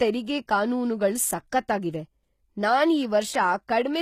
ತೆರಿಗೆ ಕಾನೂನ್‌ಗಳು ಸಖತ್ತಾಗಿವೆ! ನಾನ್‌ ಈ ವರ್ಷ ಕಡ್ಮೆ